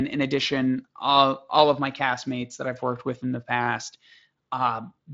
In addition, all, all of my castmates that I've worked with in the past, uh,